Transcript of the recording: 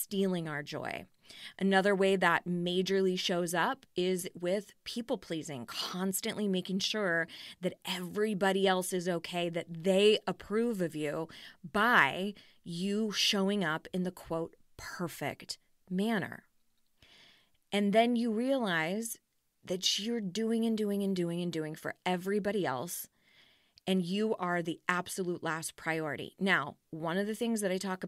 stealing our joy. Another way that majorly shows up is with people pleasing, constantly making sure that everybody else is okay, that they approve of you by you showing up in the quote perfect manner. And then you realize that you're doing and doing and doing and doing for everybody else and you are the absolute last priority. Now, one of the things that I talk